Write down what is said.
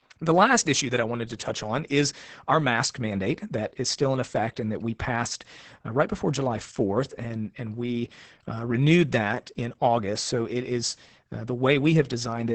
The last issue that I wanted to touch on is our mask mandate that is still in effect and that we passed uh, right before July 4th, and, and we uh, renewed that in August. So it is uh, the way we have designed